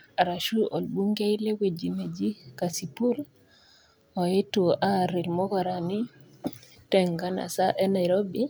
arashu olbungei lewueji neji kasipul oetuo arr irmukurani tenkanasa e nairobi